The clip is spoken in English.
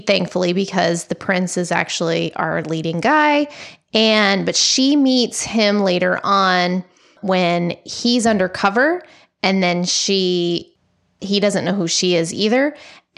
thankfully, because the prince is actually our leading guy. And but she meets him later on when he's undercover, and then she he doesn't know who she is either.